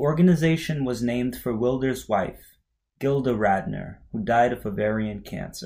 organization was named for Wilder's wife, Gilda Radner, who died of ovarian cancer.